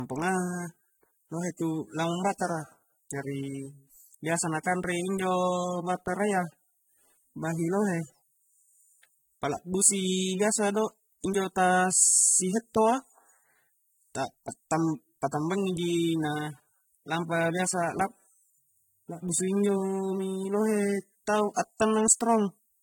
kampongnga lohe tu'lamung batara, jari biasa na kanre injo batarayya bahi lohe palakbusi biasa do' injo ta' sihetto a ta pattam-patambangngi ji na lampa biasa lab-lakbusui injomi biasa lohe tau a'tannang setrong